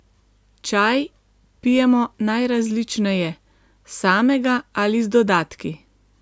Čaj pijemo najrazličneje samega ali z dodatki.